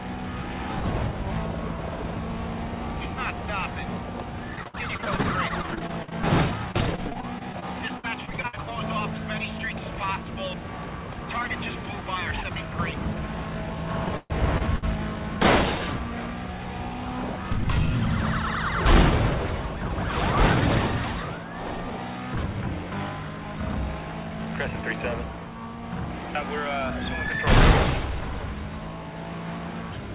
He's not stopping. Continue going straight. Dispatch, we gotta close off as many streets as possible. Target just blew by our 73.